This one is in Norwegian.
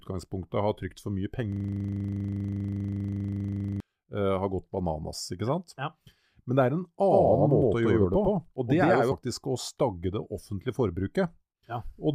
utgangspunktet har trykt for mye penger, uh, har gått bananas. ikke sant? Ja. Men det er en annen måte å gjøre det på, og det er jo faktisk å stagge det offentlige forbruket. Ja. Og